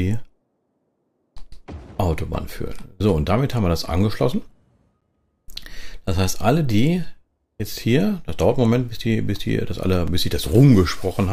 die Autobahn führen. So, und damit haben wir das angeschlossen. Das heißt, alle die, jetzt hier, das dauert einen Moment, bis die, bis die das alle, bis sie das rumgesprochen